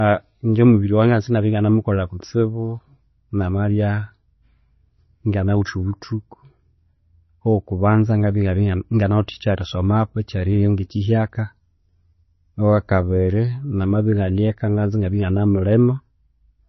Ingye omubiri owanganza inabyeinganimukolha kutsibu ngamabya inganawithe obuthuku owokubanza nganza engabya enganawithe ekyerisoma ekyeryigha nge kihyaka owakabiri ngamabya enganeka nganza engabya enganimulhima,